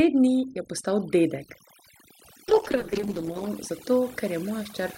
Te dni je postal dedek: 'Tokrat grem domov zato, ker je moja hčerka